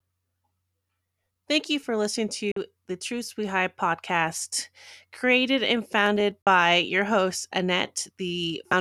Thank you for listening to the Truths We Hide podcast, created and founded by your host, Annette, the